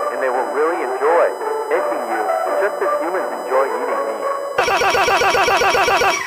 and they will really enjoy eating you, just as humans enjoy eating meat.